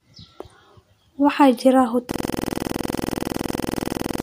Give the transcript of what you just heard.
waxaa jira hotel